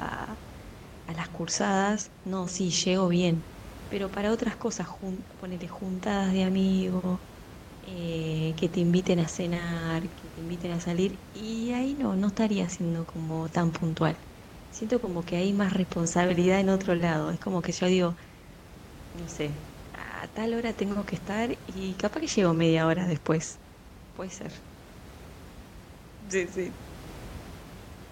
a a las cursadas, no, sí, llego bien, pero para otras cosas, jun ponele juntadas de amigos, eh, que te inviten a cenar, que te inviten a salir, y ahí no, no estaría siendo como tan puntual. Siento como que hay más responsabilidad en otro lado, es como que yo digo, no sé, a tal hora tengo que estar y capaz que llego media hora después, puede ser. Sí, sí.